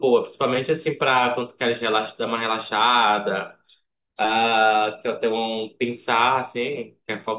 boa, principalmente assim pra quando tu queres relax, dar uma relaxada, ah, quer ter um pensar assim, quer focar